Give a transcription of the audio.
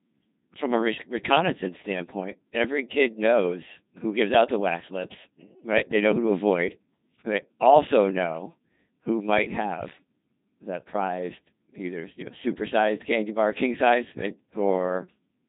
from a reconnaissance standpoint, every kid knows who gives out the wax lips, mm-hmm. right? They know who to avoid. They also know who might have that prized either you know, supersized candy bar, king size, right, or